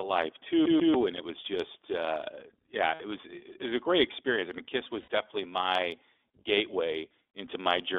Alive 2 and it was just uh, yeah, it was it was a great experience. I mean Kiss was definitely my gateway into my journey